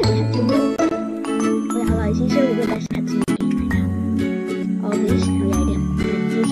Yeah, these are the best.